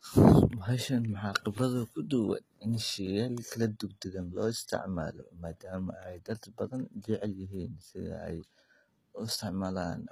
Bahashan maxa qibrad oo kudugan in shayal badan loo isticmalo madama dad badan ay jecel yihin Dadka waxay u qaxaan meelo kale